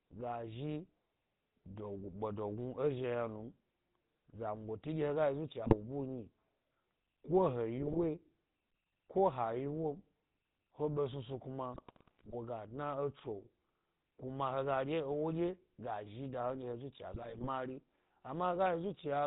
ga zhii gbodognu e zhi yna num. zangoti nɗye he ga yi zuciya bubu nyi, ko le yi wo’a, kohe yi wo m, hhe ɓe snusnu kuma wo ga dna eytsoo kuma he ga ɗye ewo ɗye ga zhi da he nɗye he zuciya ga yi mari ama he zuciya